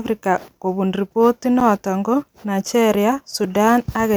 Afrika kubun ripoti noto ko Nigeria, Sudan ak